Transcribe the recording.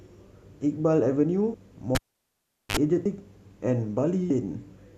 Iqbal Avenue Moral The Aged Sick and Bali Lane